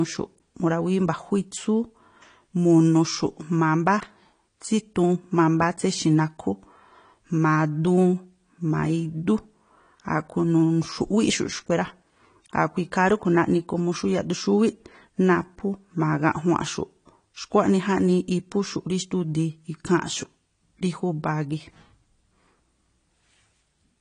xu̱ꞌ, mu̱rawíí mba̱jú itsúú, mu̱nu̱xu̱ꞌ jma̱a mbá tsítuun jma̱a mbá tséxi̱ nakhú, jma̱a duun, jma̱a idú, a̱khui̱ nu̱xu̱ꞌwíꞌxu̱ꞌ xkui̱ rá. A̱ꞌkhui̱ ikhaa ríꞌkhui̱ naꞌni komo xú yaꞌduun xúwíꞌ naphú jma̱a gaꞌjuanꞌxu̱ꞌ. Xkua̱ꞌnii jaꞌnii iphúxu̱ꞌ rí xtúdii ikháa̱nꞌxu̱ꞌ rí júba̱a gii̱.